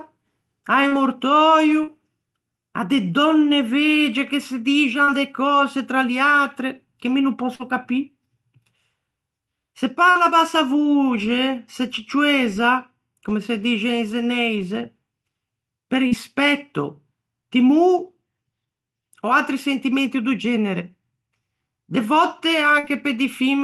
à un mortöio, à de dònne vegie che se dixan de cöse tra liatre, che mi no pòsso capî. Se parla à bassa voxe, se ciccioeza, comme se dixe in zeneise, pe rispetto, timô ò atri sentimenti do genere. De vòtte anche pe di fin